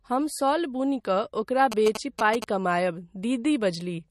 हम शॉल बुनि कऽ ओकरा बेचि पाइ कमायब, दीदी बजलीह।